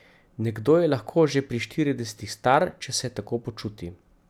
Nekdo je lahko že pri štiridesetih star, če se tako počuti.